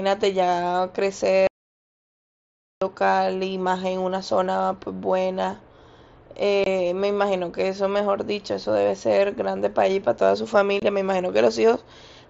imagínate ya crecer local y más en una zona pues, buena. Eh, me imagino que eso, mejor dicho, eso debe ser grande para ella y para toda su familia. Me imagino que los hijos